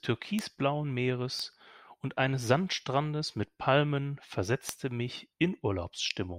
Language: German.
türkisblauen Meeres und eines Sandstrandes mit Palmen versetzte mich in Urlaubsstimmung.